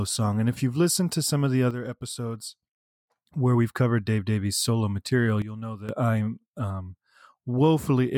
song. And if you've listened to some of the other episodes where we've covered Dave Davies solo material, you'll know that I'm um, woefully